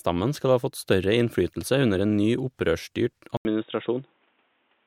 skal ha fått større innflytelse under en ny opprørsstyrt administrasjon.